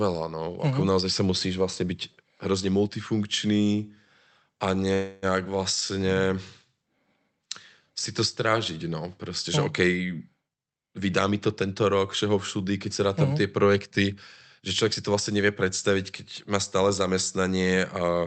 veľa, no. Ako mm-hmm. naozaj sa musíš vlastne byť hrozne multifunkčný a nejak vlastne si to strážiť, no. Proste, že mm. okej, okay, vydá mi to tento rok, všeho všudy, keď sa tam mm tie projekty, že človek si to vlastne nevie predstaviť, keď má stále zamestnanie a